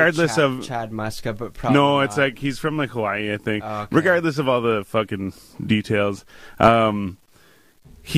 regardless Chad, of Chad Muska, but probably no, not. it's like he's from like Hawaii, I think. okay. Regardless of all the fucking details, um,